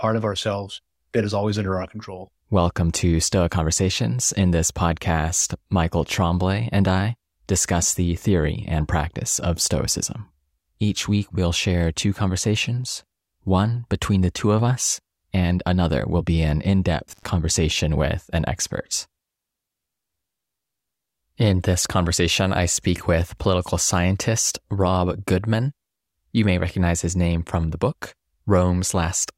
part of ourselves that is always under our control. Welcome to Stoa Conversations. In this podcast, Michael Tremblay and I discuss the theory and practice of Stoicism. Each week, we'll share two conversations, one between the two of us, and another will be an in depth conversation with an expert. In this conversation, I speak with political scientist Rob Goodman you may recognize his name from the book, Rome's Last